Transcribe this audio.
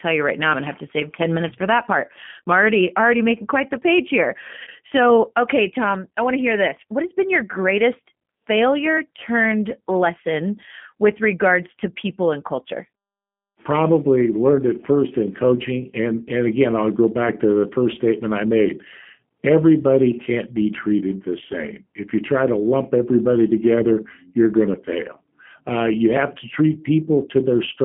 tell you right now I'm going to have to save 10 minutes for that part. I'm already already making quite the page here. So, okay, Tom, I want to hear this. What has been your greatest failure turned lesson with regards to people and culture? Probably learned it first in coaching. And, and again, I'll go back to the first statement I made. Everybody can't be treated the same. If you try to lump everybody together, you're going to fail. Uh, you have to treat people to their